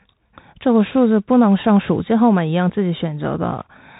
这个数字不能像手机号码一样自己选择的，